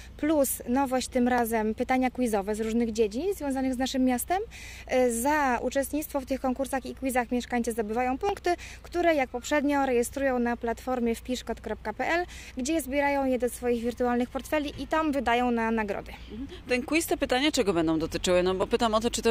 plus nowość tym razem pytania quizowe z różnych dziedzin związanych z naszym miastem. E, za uczestnictwo w tych konkursach i quizach mieszkańcy zdobywają punkty, które jak poprzednio rejestrują na platformie wpiszkot.pl, gdzie zbierają je do swoich wirtualnych portfeli i tam wydają na nagrody. Mhm. Ten quiz, te pytania czego będą dotyczyły? No bo pytam o to, czy to